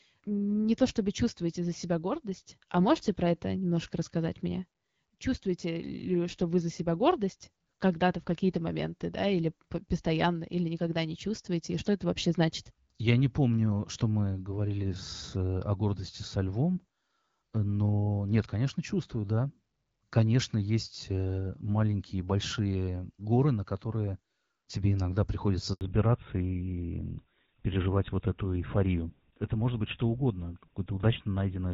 не то чтобы чувствуете за себя гордость, а можете про это немножко рассказать мне? Чувствуете ли, что вы за себя гордость когда-то в какие-то моменты, да, или постоянно, или никогда не чувствуете, и что это вообще значит? Я не помню, что мы говорили с, э, о гордости со львом, но нет, конечно, чувствую, да. Конечно, есть э, маленькие большие горы, на которые тебе иногда приходится забираться и переживать вот эту эйфорию. Это может быть что угодно, какое-то удачно найденное